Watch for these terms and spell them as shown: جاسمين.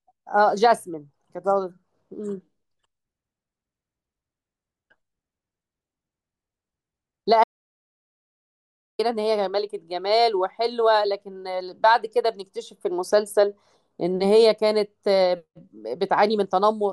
اه جاسمين كانت لا مبينه ان هي ملكه جمال وحلوه لكن بعد كده بنكتشف في المسلسل ان هي كانت آه، بتعاني من تنمر